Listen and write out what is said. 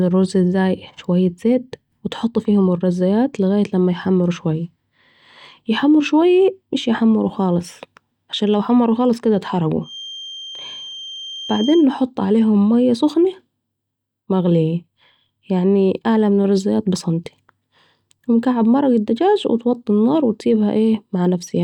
الرز ازاي شوية زيت وتحط فيهم الرزيات لغاية لما يحمروا شوية.. يحمروا شوية مش يحمروا خالص علشان لو حمروا خالص كده اتحرقوا ، بعدين نحط عليهم ميه سخنه مغليه يعني أعلي من الرزيات بسنتي و مكعب مرقة دجاج و توطي النار وتسيبها ايه؟ مع نفسها